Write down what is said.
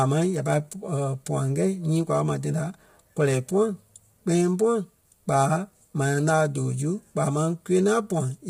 máŋ ya pâi puaŋ kɛi nyii kwa kɛ́ ma tãi ta, kɔlɛɛ puaŋ, kpɛ̃́ɛŋ puaŋ kpaa manaa láa dòo zu kpaa máŋ kwiyeŋ láa puaŋ